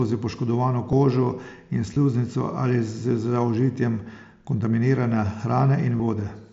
skozi poškodovano kožo in sluznico ali z zaužitjem kontaminirane hrane in vode.